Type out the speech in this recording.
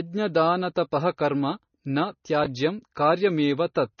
ಯಜ್ಞದಾನತಪಃಕರ್ಮ ನ ತ್ಯಾಜ್ಯಂ ಕಾರ್ಯಮೇವ ತತ್।